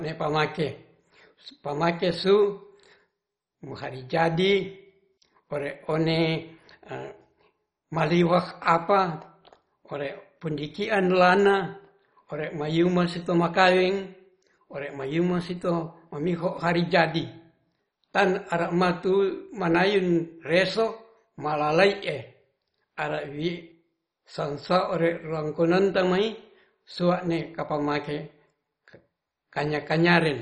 ne' pamake, pamake suu mo hari jadi ore one maliak apa ore pendiki'an lana ore mayuma sitoma kaweng ore mayuma sito mamiho hari jadi tan are matu manayun reso malalai ee are wii sa'sa rangkonan tamai suane kapamake kanya-kanya ren